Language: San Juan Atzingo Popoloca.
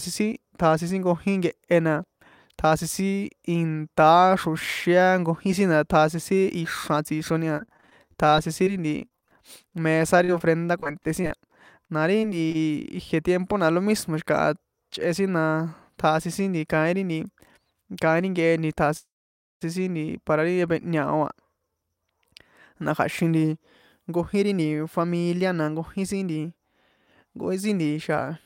sin tjasin sin nkojin nkehe na tjasin sin intaaá xro̱xé a nkojin sin tjasin sin ixra̱ tsixroni a tjasin sin mesa ri ofrenda kue̱nté sin na ri nti ijie tiempo na lo mismo xi̱kaha ichꞌe sin na tjasin sin kaín ri nti kaín ri nkehe tjasin sin para ri ñao a na kja̱xin nti nkojin ri nti familia na nkojin sin nkojin sin nti xa̱